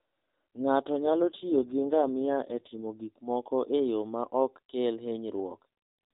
Ng'ato nyalo tiyo gi ngamia e timo gik moko e yo ma ok kel hinyruok.